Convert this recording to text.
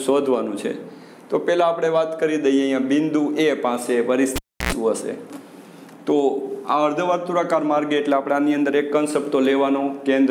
શોધવાનું છે તો પહેલાં આપણે વાત કરી દઈએ અહીંયા બિંદુ એ પાસે પરિસ્થિતિ શું હશે તો આ અર્ધવર્તુળાકાર માર્ગે એટલે આપણે આની અંદર એક કન્સેપ્ટ તો લેવાનો